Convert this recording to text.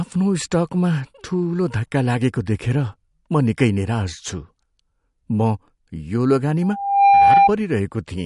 आफ्नो स्टकमा ठुलो धक्का लागेको देखेर म निकै निराश छु। म यो लगानीमा भर परिरहेको थिएँ।